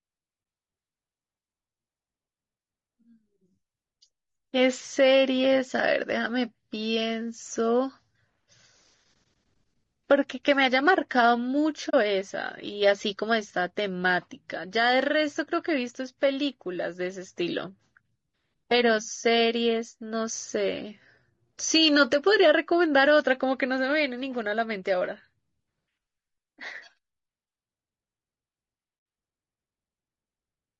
¿Qué series? A ver, déjame pienso. Porque que me haya marcado mucho esa y así como esta temática. Ya de resto creo que he visto es películas de ese estilo. Pero series, no sé. Sí, no te podría recomendar otra, como que no se me viene ninguna a la mente ahora.